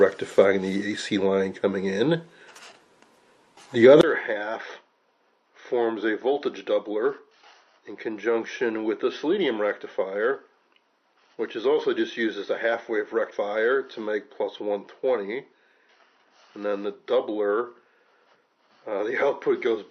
rectifying the AC line coming in. The other half forms a voltage doubler in conjunction with the selenium rectifier, which is also just used as a half-wave rectifier to make plus 120. And then the doubler, uh, the output goes